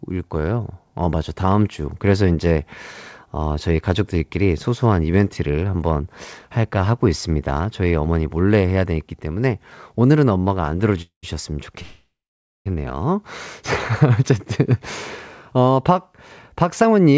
거예요. 어, 맞아. 다음 주. 그래서 이제, 어, 저희 가족들끼리 소소한 이벤트를 한번 할까 하고 있습니다. 저희 어머니 몰래 해야 되기 때문에 오늘은 엄마가 안 들어주셨으면 좋겠네요. 어쨌든, 어, 박 박상우님,